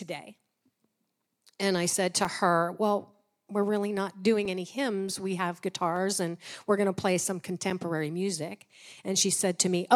today? And I said to her, Well, we're really not doing any hymns. We have guitars and we're going to play some contemporary music. And she said to me,